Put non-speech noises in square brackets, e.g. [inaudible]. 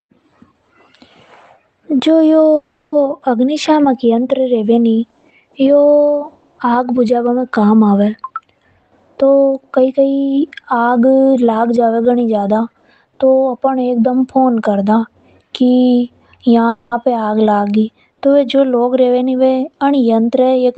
जो यो अग्निशामक यंत्र होवे। [noise] नी यो आग बुझा भा में काम आवे। कई कई आग लाग जावे तो तुरंत यि मशीन जीने यंत्र भी केवे वो